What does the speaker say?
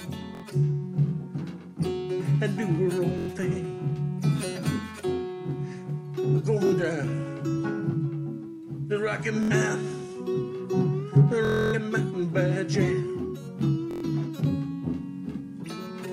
and do our own thing. We're Going down the Rocky Mountain, the Mountain bear jam.